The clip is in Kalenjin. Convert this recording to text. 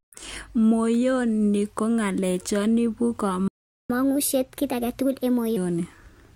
Moyoni nga'lechon imuchkomukoksek kit agetugul ko moyoni